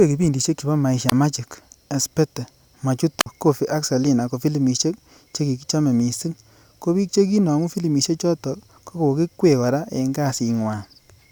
kipindishek chebo Maisha Magic�s Pete, Majuto, Kovi ak Selina ko filimishek chekichomei mising. ko biik chikinomu filimishek chotok koko-kegwei kora eng kasit ngw'ang.